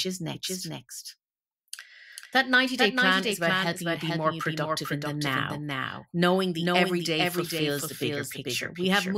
which is next. That 90 day plan is about helping you be more productive in the now. Knowing the everyday fulfills the bigger picture.